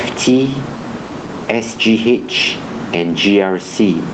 F T S G H and G R C